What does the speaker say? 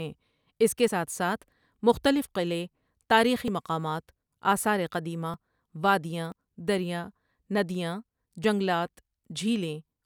اس کے ساتھ ساتھ مختلف قلعے، تاریخی مقامات، آثارقدیمہ، وادیاں، دریاں، ندیاں، جنگلات ،جھیلیں